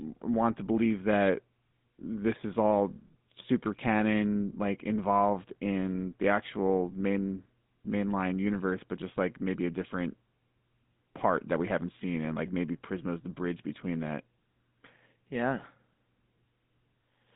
want to believe that this is all super canon, like involved in the actual main mainline universe, but just like maybe a different part that we haven't seen, and like maybe Prismo's the bridge between that. Yeah.